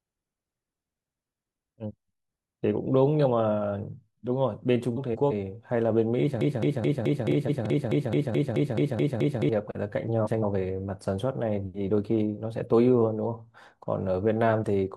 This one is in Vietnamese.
Ừ. thì cũng đúng nhưng mà đúng rồi bên Trung Quốc thì hay là bên Mỹ chẳng nghiệp người ta cạnh tranh nhau về mặt sản xuất này thì đôi khi nó sẽ tối ưu hơn đúng không còn ở Việt Nam thì có